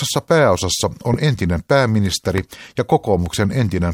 pääosassa on entinen pääministeri ja kokoomuksen entinen